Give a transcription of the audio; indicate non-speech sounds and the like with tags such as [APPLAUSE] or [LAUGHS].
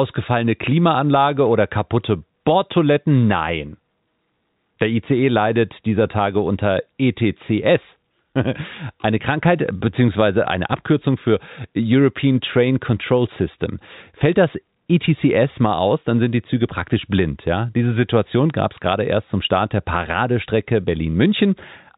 ausgefallene Klimaanlage oder kaputte Bordtoiletten? Nein. Der ICE leidet dieser Tage unter ETCS. [LAUGHS] Eine Krankheit bzw. eine Abkürzung für European Train Control System. Fällt das ETCS mal aus, dann sind die Züge praktisch blind. Ja? Diese Situation gab es gerade erst zum Start der Paradestrecke Berlin-München.